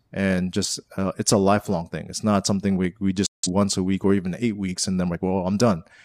and just uh, it's a lifelong thing. It's not something we we just once a week or even eight weeks, and then like, well, I'm done.